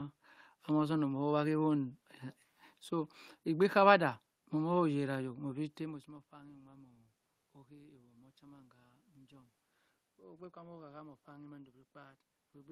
omoh zoni moh wanghewon so igbi kawada momoh rahayo mobi taa moh zino okpanyi ma moh ha owon chamam ga njom, ogbe amoh hahami okpanyi mand bi kpa ogbe